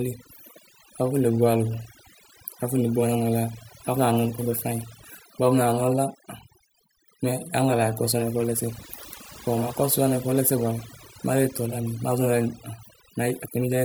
afonewlealu, afonebuayanɔlɔ, afɔna nɔ lu kɔbuɛ faŋyi, buamu nananɔlu la maɣla akɔsu alɛ kolɛsɛ. Mualɛ kolɛsɛ la maletuɔlani maʒɔɛ nu aŋh atamiwi